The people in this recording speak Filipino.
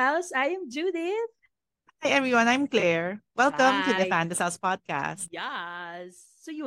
House. I am Judith. Hi everyone, I'm Claire. Welcome Hi. to the Fantasy House podcast. Yes. So yun,